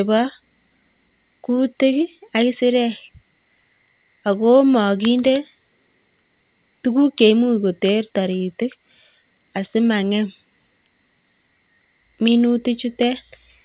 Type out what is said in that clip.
chebo kutik ak kisirek ako makinde tukuk cheimuch koter taritik asimang'em minutik chutek